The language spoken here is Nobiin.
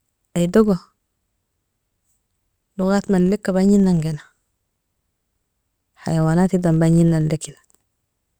Aidogo, لغات malleka bagnan gena, hayawanatidan baginanlakini.